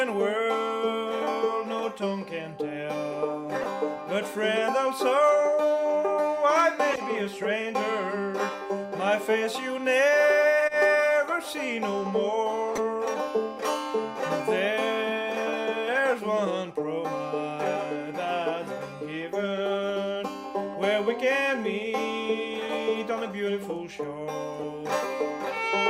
world, no tongue can tell. But friend, also I may be a stranger, my face you never mercy no more. There's one promise that's been given where we can meet on a beautiful shore.